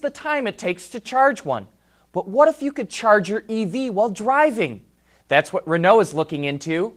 the time it takes to charge one. But what if you could charge your EV while driving? That's what Renault is looking into.